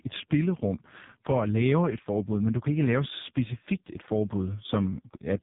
et spillerum for at lave et forbud, men du kan ikke lave så specifikt et forbud, som at